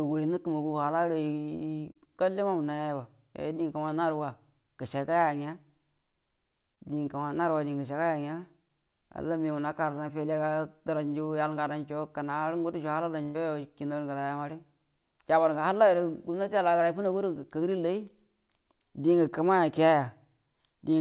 ngagure umkəmagu wala rə ai ngalle mamunnauya yiba kəmaui narruga gəshagəya nya-dingə kəmaui naruga dingə gəshagəya nga halla nju yal ngadanja kənarə ngudishe hala dau yoyo kinnaurə ngəlaya mare jabar nga hallayure gumanti agərai funagudə gakagəri lou dingə kəmaya kiyaya dingə